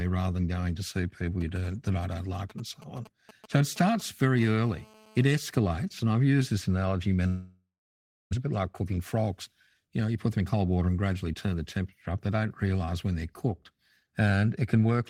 rather than going to see people you don't that I don't like and so on. So it starts very early it escalates. And I've used this analogy many It's a bit like cooking frogs. You know, you put them in cold water and gradually turn the temperature up. They don't realize when they're cooked. And it can work